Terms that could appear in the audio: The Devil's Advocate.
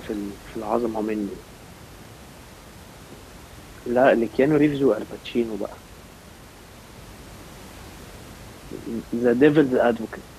في ال- في العظمه منه لا لكيانو ريفز والباتشينو بقى ذا ديفلز ادفوكيت